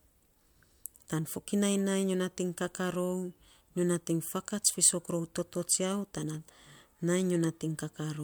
tan fokinai nainy nyo natiny kakaa rou, nyo natiny kakaa rou.